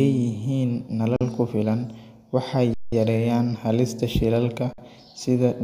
leeyihiin nal ku filan waxay yareeyaan halista shilalka sida